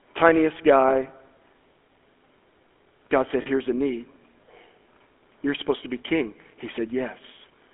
tiniest guy, God said, Here's a need. You're supposed to be king. He said, Yes.